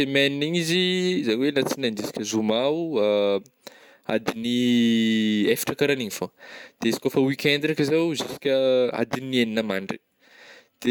semaine igny izy zany hoe latsinaigny ziska zoma oh adigny efatra ka raha igny fô, izy koa refa weekend raika zao jusqu’à adign'ny enina ah mandry eh, de